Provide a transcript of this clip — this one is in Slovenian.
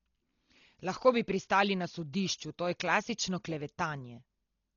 Lahko bi pristali na sodišču, to je klasično klevetanje.